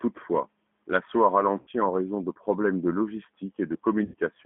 Toutefois, l'assaut a ralenti en raison de problèmes de logistique et de communications.